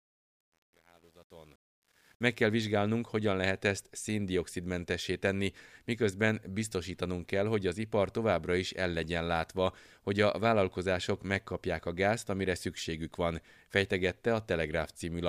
villamos energiahálózaton. Meg kell vizsgálnunk, hogyan lehet ezt széndiokszidmentessé tenni, miközben biztosítanunk kell, hogy az ipar továbbra is el legyen látva, hogy a vállalkozások megkapják a gázt, amire szükségük van, fejtegette a Telegráf című